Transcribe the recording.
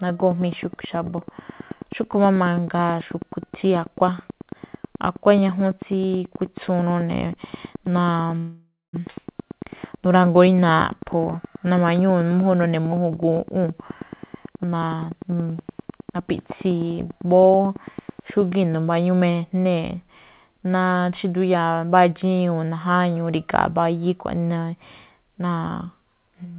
nagóo̱ gajmíi̱n xa̱bo̱. Xúꞌkhue̱n máꞌ mangaa xu̱kú tsí a̱kuáan, a̱kuáan ñajuun tsí kuitsúun none̱ nurangoo rí naꞌpho̱, na̱ma̱ñúu̱ nune̱ mújúu̱n guꞌwúu̱n, napiꞌtsii̱ mbóó xúgíi̱n nu̱mba̱yú mijnée̱. Xí nduyáa̱ mbáa dxíñuu̱ najáñuu ri̱ga̱a̱ mbayíí xkuaꞌnii,